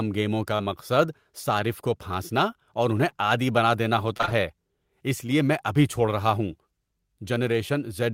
گیموں کا مقصد صارف کو پھانسنا اور انہیں عادی بنا دینا ہوتا ہے، اس لیے میں ابھی چھوڑ رہا ہوں۔ (جنریشن زیڈ